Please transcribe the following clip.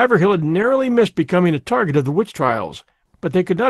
Haverhill had narrowly missed becoming a target of the witch trials, but they could not